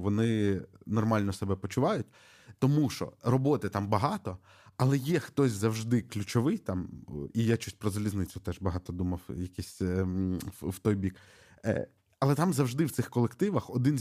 вони нормально себе почувають, тому що роботи там багато, але є хтось завжди ключовий там. І я щось про залізницю теж багато думав, якийсь е, в той бік. Е, але там завжди в цих колективах один